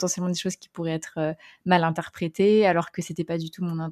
potentiellement des choses qui pourraient être euh, mal interprétées alors que c'était pas du tout mon intention,